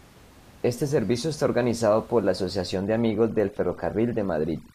Este servicio está organizado por la Asociación de Amigos del Ferrocarril de Madrid.